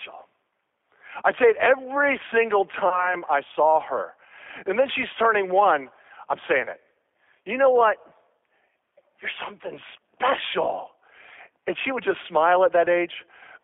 I'd say it every single time I saw her. And then she's turning one, I'm saying it. You know what? You're something special. And she would just smile at that age.